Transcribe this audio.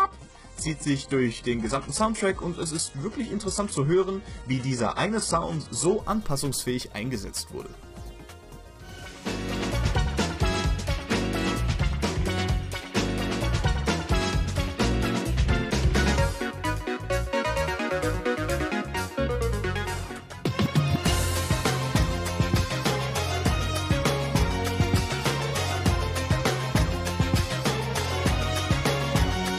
zieht sich durch den gesamten Soundtrack und es ist wirklich interessant zu hören, wie dieser eine Sound so anpassungsfähig eingesetzt wurde.